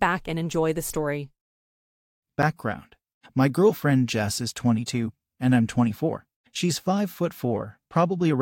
back and enjoy the story. Background My girlfriend Jess is 22, and I'm 24. She's 5 foot 4, probably